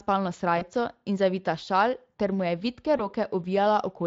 spalno srajco in zavita v šal ter mu je vitke roke ovijala okoli